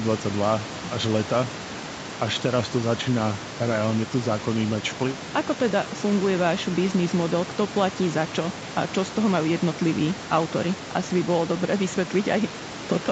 až leta. Až teraz to začína reálne ten zákon mať vplyv. Ako teda funguje váš biznis model? Kto platí za čo? A čo z toho majú jednotliví autory? Asi by bolo dobre vysvetliť aj toto.